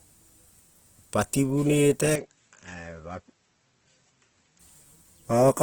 pa ti bunei teng pa